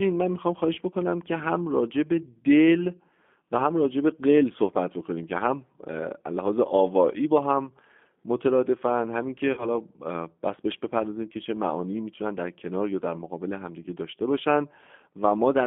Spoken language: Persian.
من میخوام خواهش بکنم که هم راجع به دل و هم راجع به قل صحبت بکنیم که هم لحاظ آوایی با هم مترادفن همین که حالا بس بهش بپردازیم که چه معانی میتونن در کنار یا در مقابل همدیگه داشته باشن و ما در